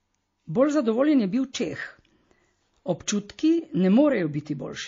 Bolj zadovoljen je bil Čeh: "Občutki ne morejo biti boljši.